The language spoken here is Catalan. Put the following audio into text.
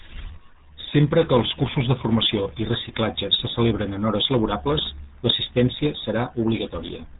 Sempre que els cursos de formació i reciclatge se celebren en hores laborables, l'assistència serà obligatòria.